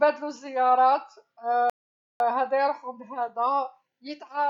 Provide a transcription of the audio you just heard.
يتبادلو الزيرات هذا يروح عند هذا